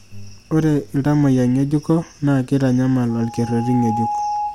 Ore iltamoyia ng'ejuko naa keitanyamal olkereti ng'ejuk.